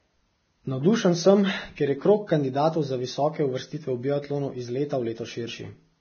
Navdušen sem, ker je krog kandidatov za visoke uvrstitve v biatlonu iz leta v leto širši.